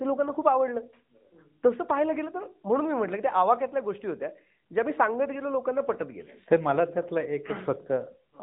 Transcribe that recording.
ते लोकांना खूप आवडलं तसं पाहायला गेलं तर म्हणून मी म्हटलं की त्या आवाक्यातल्या गोष्टी होत्या ज्या मी सांगत गेलो लोकांना पटत गेलं तर मला त्यातला एकच फक्त